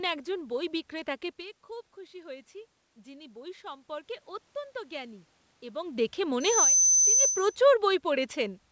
একজন বই বিক্রেতাকে পেয়ে খুব খুশি হয়েছি যিনি বই সম্পর্কে অত্যন্ত জ্ঞানী এবং দেখে মনে হয় তিনি প্রচুর বই পড়েছেন।